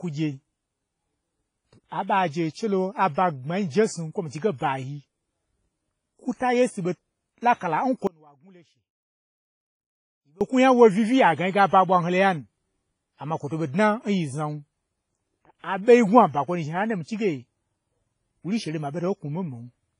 kwu gye, to aɓo aje che lo, aba gbmanyi njesnu, kwo mi chige bayi, kwuta n yeisu ɓo lakala nkwonu kwu yi nya wo uyii uyii agna yige aba ɓwan lo yanu, amma kwoto ɓo dna nyi znan, aɓoi n gnwa ba, okwonu zhni har naye mi chige, wurshelima ɓo to knwu mii nmi-in,